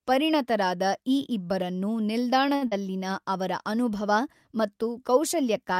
ಪರಿಣತರಾದ ಈ ಇಬ್ಬರನ್ನು ನಿಲ್ದಾಣದಲ್ಲಿನ ಅವರ ಅನುಭವ ಮತ್ತು ಕೌಶಲ್ಯಕ್ಕಾಗಿ